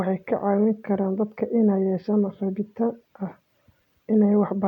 Waxay ka caawin karaan dadka inay yeeshaan rabitaan ah inay wax